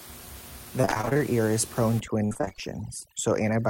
The outer ear is prone to infections, so antibiotics